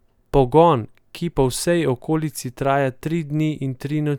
Pogon, ki po vsej okolici traja tri dni in tri